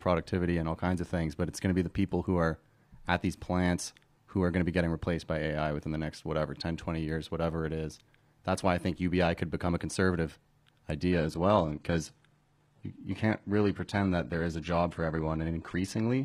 productivity and all kinds of things, but it's going to be the people who are at these plants who are going to be getting replaced by AI within the next whatever 10, 20 years, whatever it is that's why I think UBI could become a conservative idea as well, because you, you can't really pretend that there is a job for everyone. And increasingly,